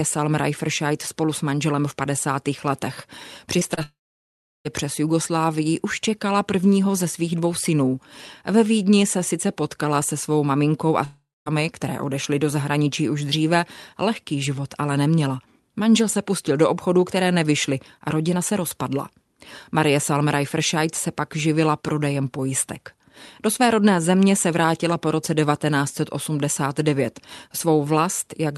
Salm Reiferscheid spolu s manželem v 50. letech. Při strasti přes Jugoslávii už čekala prvního ze svých dvou synů. Ve Vídni se sice potkala se svou maminkou a sestrami, které odešly do zahraničí už dříve, lehký život ale neměla. Manžel se pustil do obchodů, které nevyšly a rodina se rozpadla. Marie Salm Reiferscheid se pak živila prodejem pojistek. Do své rodné země se vrátila po roce 1989. Svou vlast, jak